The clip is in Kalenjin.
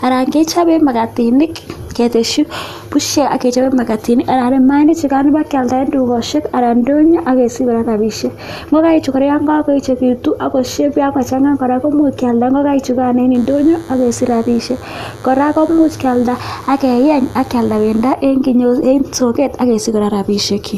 anan kechope maktinik keteshi pushek ak kechope makatinik. Mayainik chepkialda eng dukeshek anan eng indonyo akesich kora rapinik, ngokaichu yon kakoechekitu ako shepe ako changaa kora komuch kialda ngokaichukan eng indonyo akesich rapisiek, kora komuch kialda ak keeny akialda pendo eng soket akesich kora rapishekchi.